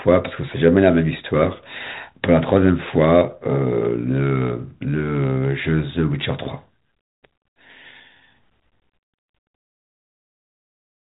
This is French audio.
fois, parce que c'est jamais la même histoire, pour la troisième fois euh, le, le jeu The Witcher 3.